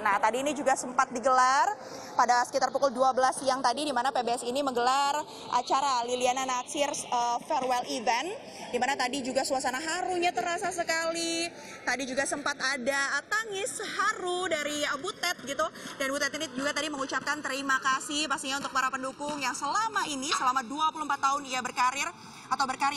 Nah, tadi ini juga sempat digelar pada sekitar pukul 12 siang tadi di mana PBS ini menggelar acara Liliana Natsir uh, eh, Farewell Event di mana tadi juga suasana harunya terasa sekali. Tadi juga sempat ada eh, tangis haru dari eh, Butet gitu. Dan Butet ini juga tadi mengucapkan terima kasih pastinya untuk para pendukung yang selama ini, selama 24 tahun ia berkarir atau berkarya